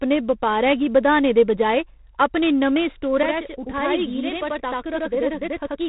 अपने बपारै गी बधाने दे बजाए अपने नमें स्टोरै च उठाईगीरें पर तक्क रखदे रखदे थक्की